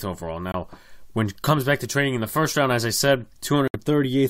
overall. Now, when it comes back to trading in the first round, as I said, 238th